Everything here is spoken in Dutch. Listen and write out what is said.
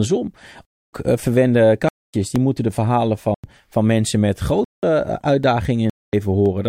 andersom. uh, verwende kakkertjes die moeten de verhalen van, van mensen met grotere eh, uitdagingen in leven horen.